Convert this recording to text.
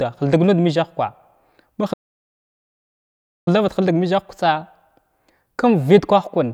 thəthg nuda məza hukwa ma thətha vət həthg nuda məza hukwa tsa kum vəyət ka hukun